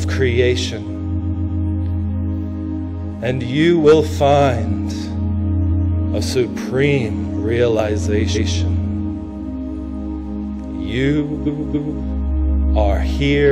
creation, and you will find a supreme realization. You are here